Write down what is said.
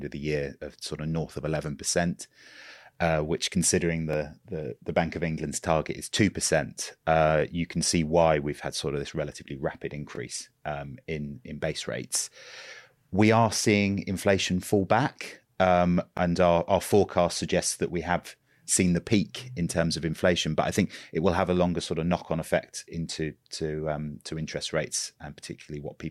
of the year of sort of north of 11%. Uh, which, considering the, the, the Bank of England's target is two percent, uh, you can see why we've had sort of this relatively rapid increase um, in in base rates. We are seeing inflation fall back, um, and our, our forecast suggests that we have seen the peak in terms of inflation, but I think it will have a longer sort of knock-on effect into to um, to interest rates and particularly what